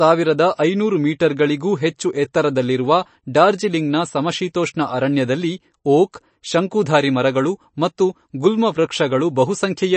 ಸಾವಿರದ ಐನೂರು ಮೀಟರ್ಗಳಿಗೂ ಹೆಚ್ಚು ಎತ್ತರದಲ್ಲಿರುವ ಡಾರ್ಜಿಲಿಂಗ್ನ ಸಮಶೀತೋಷ್ಣ ಅರಣ್ಯದಲ್ಲಿ, ಓಕ್, ಶಂಕುಧಾರಿ ಮರಗಳು, ಮತ್ತು ಗುಲ್ಮ ವೃಕ್ಷಗಳು ಬಹುಸಂಖ್ಯೆಯಲ್ಲಿವೆ.